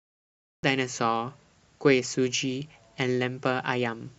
Dinosaur Kuih Suji and Lemper Ayam